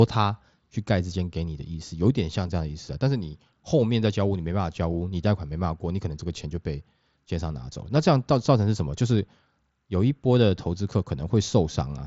他去盖之间给你的意思，有一点像这样的意思啊。但是你后面在交屋，你没办法交屋，你贷款没办法过，你可能这个钱就被奸商拿走。那这样造造成是什么？就是有一波的投资客可能会受伤啊，